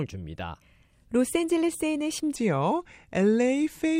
줍니다. 로스앤젤레스에는 심지어 LA